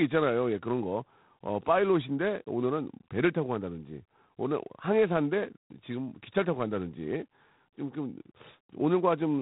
있잖아요. 예, 그런 거. 어, 파일럿인데 오늘은 배를 타고 간다든지 오늘 항해사인데 지금 기차를 타고 간다든지 좀, 좀 오늘과 좀